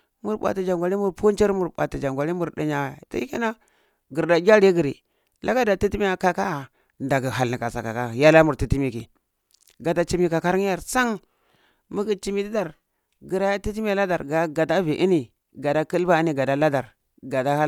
mur ɓwati jangwalir nur punjirmur mur ɓwati jangwali ɗinya wəi shikenan girda gyalir giri laka da titimi ya kaka ah dagi halni kasa iya lamur titimiki gata chimi kakan yar san magu chimi tidar gira iya titimi ladar gada vi ini gada kilba in gada lada gada